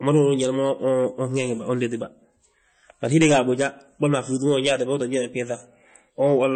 umada húri njali ma, unheŋi undétibà. ga a boja, boli mo a frúti ma unyaati be uu ttin jee ma bbiiŧa. Walla